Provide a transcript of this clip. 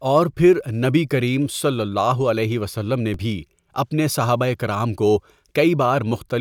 اور پھر نبی کریم صلی اللہ علیہ وسلم نے بھی اپنے صحابہ کرام کو کئی بار مختلف